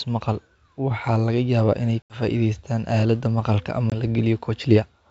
maqal waxaa laga yaabaa inay faa'iidaystaan ​​aalada aalada maqalka ama la geliyo cochlear.